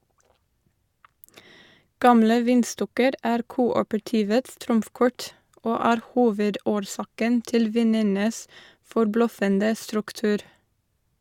Gamle vinstokker er kooperativets trumfkort, og er hovedårsaken til vinenes forbløffende struktur.